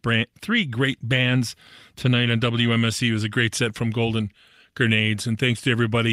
brand, three great bands tonight on WMSE. It was a great set from Golden Grenades, and thanks to everybody